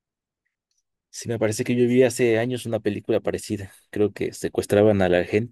sí, me parece que yo vi hace años una película parecida. Creo que secuestraban a la gente